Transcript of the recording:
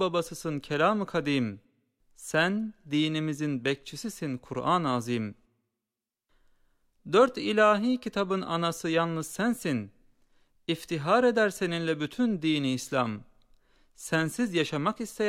babasısın kelamı kadim. Sen dinimizin bekçisisin Kur'an-ı Azim.'' Dört ilahi kitabın anası yalnız sensin. İftihar eder seninle bütün dini İslam. Sensiz yaşamak isteyen